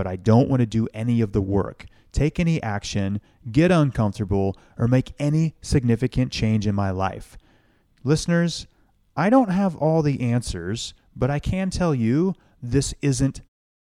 I don't want to do any of the work, take any action, get uncomfortable, or make any significant change in my life. Listeners, I don't have all the answers, but I can tell you this isn't how